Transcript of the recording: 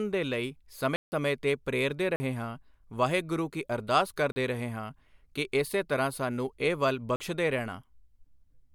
ਦੇ ਲਈ ਸਮੇਂ ਸਮੇਂ ਤੇ ਪ੍ਰੇਰਦੇ ਰਹੇ ਹਾਂ ਵਾਹਿਗੁਰੂ ਕੀ ਅਰਦਾਸ ਕਰਦੇ ਹਾਂ ਕਿ ਇਸੇ ਤਰ੍ਹਾਂ ਸਾਨੂੰ ਇਹ ਵੱਲ ਬਖਸ਼ਦੇ ਰਹਿਣਾ